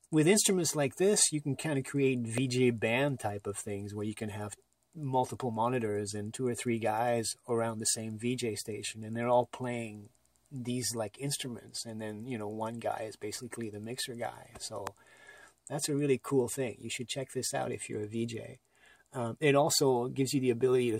with instruments like this, you can kind of create VJ band type of things where you can have multiple monitors and two or three guys around the same VJ station and they're all playing these like instruments and then you know one guy is basically the mixer guy so that's a really cool thing you should check this out if you're a VJ um, it also gives you the ability to